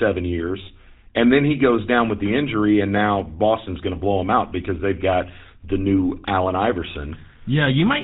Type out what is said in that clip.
seven years. And then he goes down with the injury, and now Boston's going to blow him out because they've got the new Allen Iverson. Yeah, you might